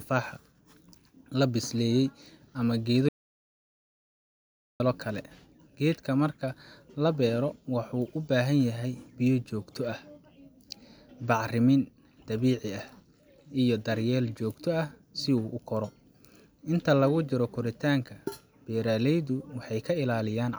tufaaxa la bisleeyay ama geedo meelo kale. Geedka marka la beero, wuxuu u baahan yahay biyo joogto ah, bacrimin dabiici ah, iyo daryeel joogto ah si uu u koro. Inta lagu jiro koritaanka, beeraleydu waxay ka ilaaliyaan